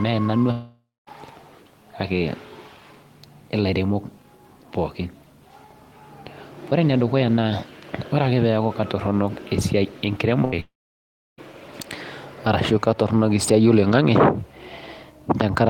me nanu kake ilairemok pookin ore enedukuyateneaku ketoronok esiai enkiremore ashu ketoronok esiai oloingangi tenkaraki